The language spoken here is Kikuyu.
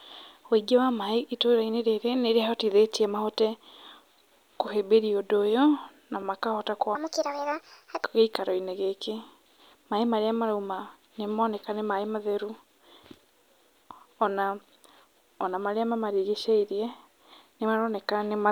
Wũingĩ wa maĩ itũũra-inĩ rĩrĩ nĩrĩhotithĩtiĩ mahote kũhĩmbĩria ũndũ ũyũ na makahota kwamũkĩra wega gĩikaro-inĩ gĩkĩ. Maĩ marĩa marauma nĩ maroneka nĩ maĩ matheru, ona, ona marĩa mamarigicĩirie nĩ maroneka nĩ